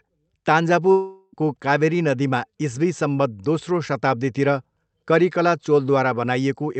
तान्जावुर जिल्लाको कावेरी नदीमा इस्वी संवत् दोस्रो शताब्दीतिर करिकला चोलद्वारा बनाइएको